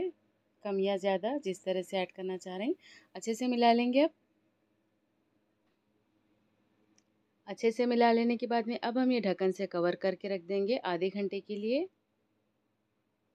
कम या ज़्यादा जिस तरह से ऐड करना चाह रहे हैं अच्छे से मिला लेंगे अब अच्छे से मिला लेने के बाद में अब हम ये ढक्कन से कवर करके रख देंगे आधे घंटे के लिए